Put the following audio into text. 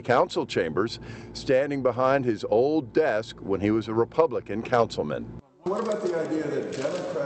Council chambers, standing behind his old desk when he was a Republican councilman what about the idea that Democratic